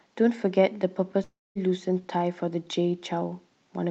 don't forget the purposefully loosened tie for the Jay Chou